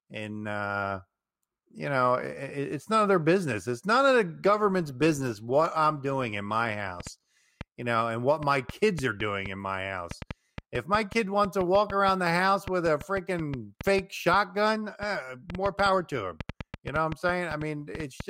and uh, you know it, it's none of their business. It's none of the government's business what I'm doing in my house, you know, and what my kids are doing in my house if my kid wants to walk around the house with a freaking fake shotgun, uh, more power to him. You know what I'm saying? I mean, it's